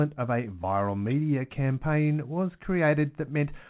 of a viral media campaign was created that meant